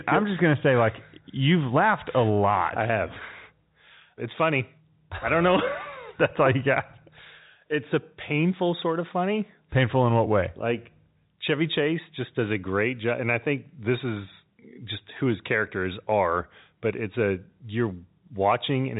I'm just going to say, like, you've laughed a lot. I have. It's funny. I don't know. That's all you got. It's a painful sort of funny. Painful in what way? Like Chevy Chase just does a great job, and I think this is just who his characters are. But it's a you're watching, and